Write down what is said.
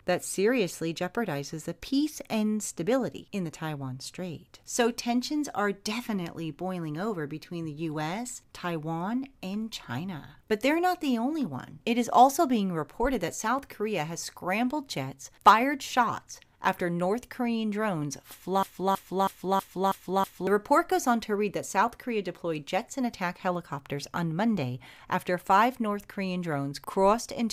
that seriously jeopardizes the peace and stability in the Taiwan Strait. So tensions are definitely boiling over between the US, Taiwan, and China. But they're not the only one. It is also being reported that South Korea has scrambled jets fired shots after North Korean drones flies The report goes on to read that South Korea deployed jets and attack helicopters on Monday after five North Korean drones crossed into